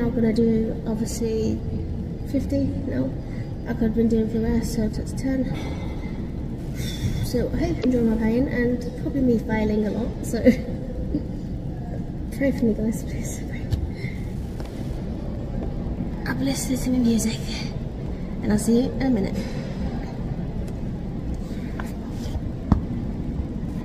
now going to do obviously 50 now, like I've been doing for the rest, so uh, sets of 10. So I hope you enjoy my pain and probably me failing a lot so... Pray for me, guys, please. Pray. I'll bless this in music, and I'll see you in a minute.